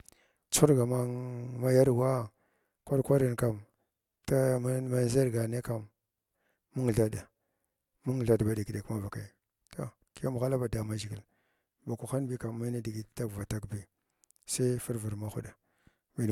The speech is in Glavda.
chuhurga ma ma yerwa kur kwarin kam toh ma man sh ʒhargan naykam mung haɗa mun thaɗ ba ɗek-ɗeka munvakai toh kiyam ghala badamaʒhgila ba kwahin bi kam mai nidigi tagva tag bi sai bafrvid mahwaɗa bin